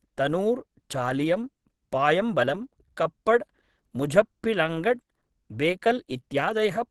तनुर्, चालियम्, पायम्बलम्, कप्पड्, मुझप्पिलङ्गड्, बेकल इत्यादयः